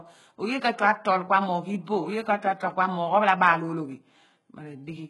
kobo oye ka/ne kua told ku amogh iboh ku amogh ophalabaal ologhi mo raloghi